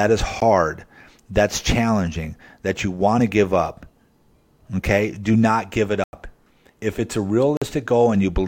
is hard, that's challenging, that you want to give up. Okay? Do not give it up. If it's a realistic goal and you believe